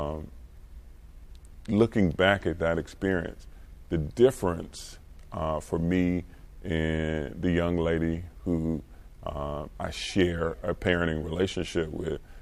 looking back at that experience, the difference uh, for me and the young lady who uh, I share a parenting relationship with